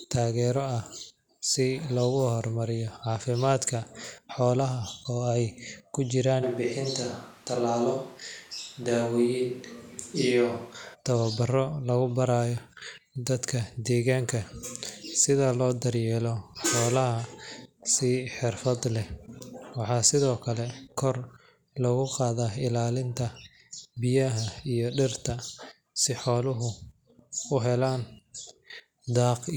taageero ah si loo horumariyo caafimaadka xoolaha, oo ay ku jiraan bixinta tallaallo, daawooyin, iyo tababaro lagu barayo dadka deegaanka sida loo daryeelo xoolaha si xirfad leh. Waxaa sidoo kale kor loo qaaday ilaalinta biyaha iyo dhirta si xooluhu u helaan daaq